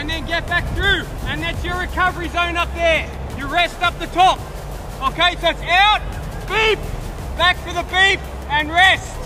and then get back through. And that's your recovery zone up there. You rest up the top. Okay, so it's out, beep, back for the beep, and rest.